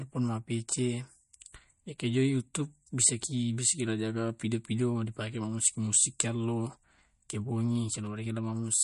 instagram silong